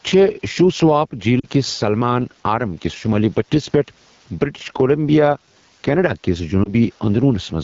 چھےٚ شُوٗسُواپ جھیل کِس سلمان آرم کِس شُمٲلی بٔٹِھس پیٹھ ، بِرٛٹِش کولمبِیا، کیٚنَڑا کِس جٔنوٗبی أنٛدروُنس منٛز